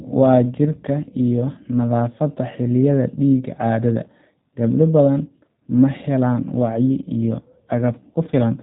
waa jirka iyo nadaafadda xilliyada dhiigga caadada gabdho badan ma helaan wacyi iyo agab ku filan